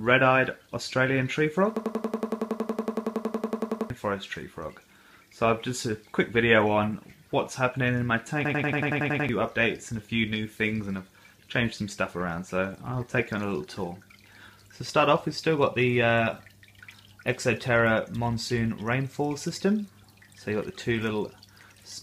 red-eyed Australian tree frogs rainforest tree frog. So I've just a quick video on what's happening in my tank few updates and a few new things and I've changed some stuff around so I'll take you on a little tour. So start off we've still got the uh, Exoterra monsoon rainfall system. So you've got the two little